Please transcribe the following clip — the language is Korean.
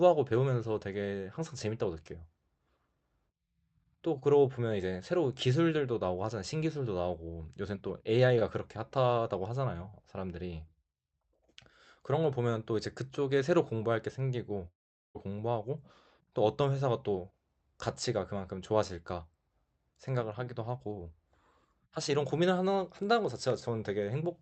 배우면서 되게 항상 재밌다고 느껴요. 또 그러고 보면 이제 새로운 기술들도 나오고 하잖아요. 신기술도 나오고 요새 또 AI가 그렇게 핫하다고 하잖아요. 사람들이. 그런 걸 보면 또 이제 그쪽에 새로 공부할 게 생기고 공부하고 또 어떤 회사가 또 가치가 그만큼 좋아질까 생각을 하기도 하고 사실 이런 고민을 하나, 한다는 것 자체가 저는 되게 행복한